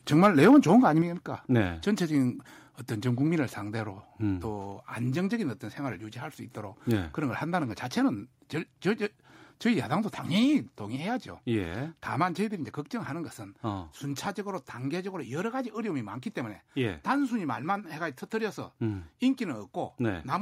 정말 내용은 좋은 거 아닙니까? 네. 전체적인 어떤 전 국민을 상대로 음. 또 안정적인 어떤 생활을 유지할 수 있도록 네. 그런 걸 한다는 것 자체는 저, 저, 저, 저희 야당도 당연히 동의해야죠. 예. 다만 저희들이 이제 걱정하는 것은 어. 순차적으로 단계적으로 여러 가지 어려움이 많기 때문에 예. 단순히 말만 해가 지고 터뜨려서 음. 인기는 없고 네. 나머지